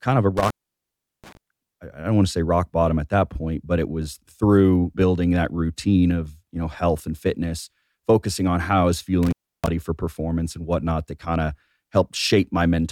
kind of a I don't want to say rock bottom at that point, but it was through building that routine of, you know, health and fitness, focusing on how I was fueling body for performance and whatnot that kind of helped shape my